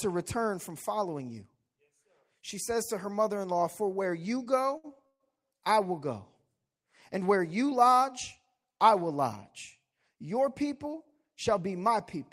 to return from following you. Yes, she says to her mother in law, For where you go, I will go. And where you lodge, I will lodge. Your people shall be my people,